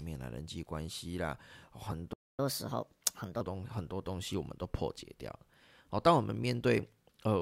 面呢，人际关系啦，很多时候很多东很多东西我们都破解掉。好，当我们面对呃